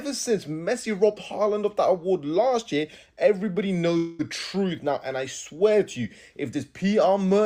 Ever since Messi robbed Haaland of that award last year, everybody knows truth now. And I swear to you, if this PR